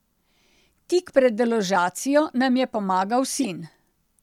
Tik pred deložacijo nam je pomagal sin.